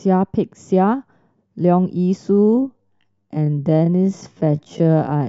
Seah Peck Seah Leong Yee Soo and Denise Fletcher are